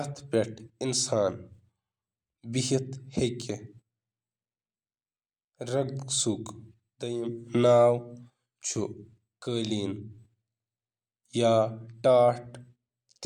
استعمال یِوان